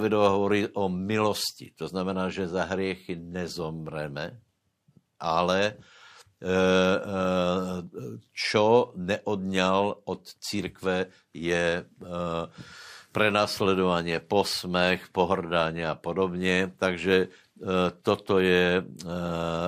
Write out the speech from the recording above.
Davidova hovorí o milosti. To znamená, že za hriechy nezomreme, ale eh, eh, čo neodňal od církve je eh, prenásledovanie, posmech, pohrdání a podobně. Takže toto je